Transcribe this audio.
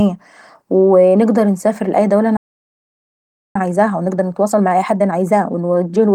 وهي دي اللي انا عاوزاها ونقدر نتواصل مع اي حد انا عايزاه ونوجهله